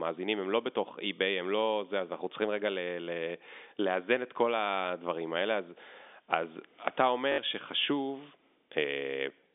הם לא בתוך eBay, הם לא זה, אז אנחנו צריכים רגע ל- ל- לאזן את כל הדברים האלה. אז, אז אתה אומר שחשוב, אה,